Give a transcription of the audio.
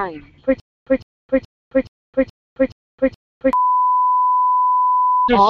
participants. Just